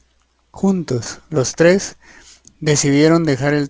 Juntos, los tres, decidieron dejar el